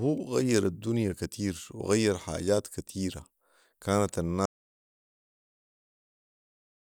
وهوغير الدنيا كتير وغير حاجات كتيره كانت الناس